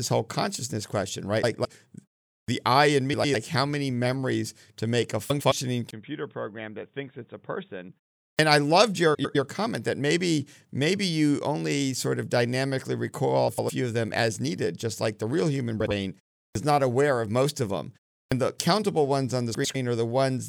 this whole consciousness question, right? Like the I in me, like how many memories to make a functioning computer program that thinks it's a person. And I loved your your comment that maybe maybe you only sort of dynamically recall a few of them as needed, just like the real human brain is not aware of most of them. And the countable ones on the screen are the ones